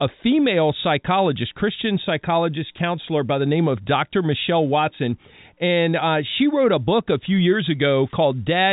a female psychologist, Christian psychologist counselor by the name of Dr. Michelle Watson. And uh, she wrote a book a few years ago called Dad,